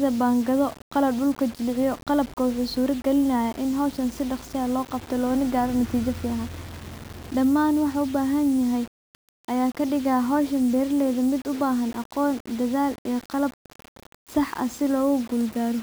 fargeetooyin, baangado, qalab dhulka jilciya, iyo haddii la heli karo, matooro ama traktarro fududeyn kara shaqada. Qalabkan wuxuu suurta galinayaa in hawsha si dhakhso ah oo sahlan loo qabto, loona gaaro natiijo fiican. Dhamaan waxyaabahan oo isku dhafan ayaa ka dhigaya hawsha beeraleyda mid u baahan aqoon, dadaal iyo qalab sax ah si guul looga gaaro.